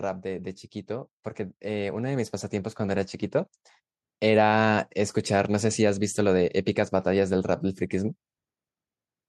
rap de, de chiquito, porque eh, uno de mis pasatiempos cuando era chiquito era escuchar, no sé si has visto lo de épicas batallas del rap del